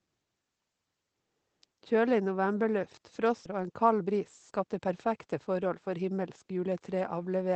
Kjølig novemberluft, frosne og en kald bris skapte perfekte forhold for himmelsk juletreavlevering.